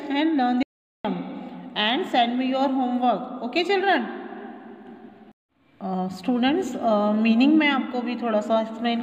and learn poem and send me your homework okay children students uh, meaning uh, मैं आपको भी थोड़ा सा एक्सप्लेन